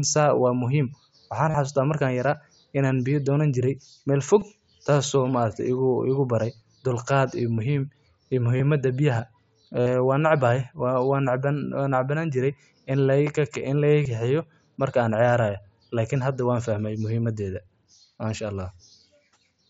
safeeyey, sida biyaha la miiray ee la xirxiray, ama biyo laga soo qaado ceelal iyo webiyo.